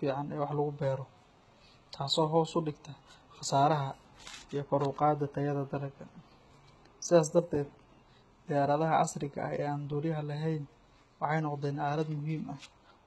ogufican oo wah lagubero, taaso hos ufigta qasaraha iyo dulqatka tayada dalaqa, sidad darded diyaradaha casriga ah oo an duliyaha laheen, waxay nogden alad muxiim ah